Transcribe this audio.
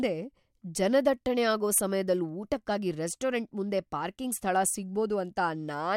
ಜನದಟ್ಟಣೆ ಆಗೋ ಸಮ್ಯದಲ್ ಊಟಕ್ಕಾಗಿ ರೆಸ್ಟೋರೆಂಟ್ ಮುಂದೆ ಪಾರ್ಕಿಂಗ್ ಸ್ಥಳ ಸಿಗ್ಬೋದು ಅಂತ ನಾನ್